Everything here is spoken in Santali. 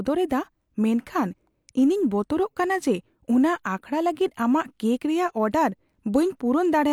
ᱥᱚᱫᱚᱨ ᱮᱫᱟ, ᱢᱮᱱᱠᱷᱟᱱ ᱤᱧᱤᱧ ᱵᱚᱛᱚᱨᱚᱜ ᱠᱟᱱᱟ ᱡᱮ ᱚᱱᱟ ᱟᱠᱷᱲᱟ ᱞᱟᱹᱜᱤᱫ ᱟᱢᱟᱜ ᱠᱮᱠ ᱨᱮᱭᱟᱜ ᱚᱰᱟᱨ ᱵᱟᱹᱧ ᱯᱩᱨᱩᱱ